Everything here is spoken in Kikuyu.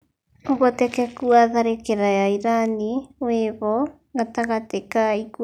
ũhotekeku wa tharĩkĩra ya irani wĩho gatagatĩ ka ikuũ